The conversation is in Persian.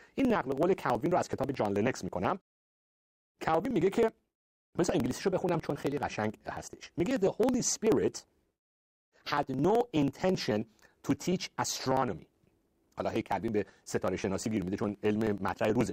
این نقل قول کالوین رو از کتاب جان لنکس میکنم کالوین میگه که بذار انگلیسی رو بخونم چون خیلی قشنگ هستش میگه The Holy Spirit had no intention to teach astronomy حالا هی کلوین به ستاره شناسی گیر میده چون علم مطرح روزشه